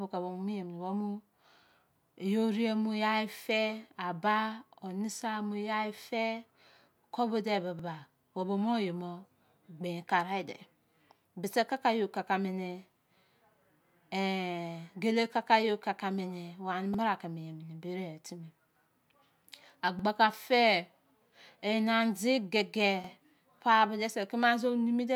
bo ke omu mie mene sorigha mu you fe ba tamu you fe, ko bude boba owo bo mo ye mo gbe kare de, bise keka yo bo keka mene eh! gele keka yo bo keka mene. Ani bta ke mie mene. agbeka fe, ena de gege, pa bo dese, kema bo numu